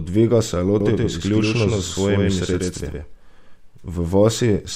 Podviga se je lotil izključno s svojimi sredstvi: "V vasi se